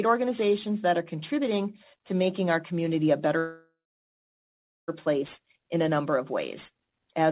organizations that are contributing to making our community a better place in a number of ways. As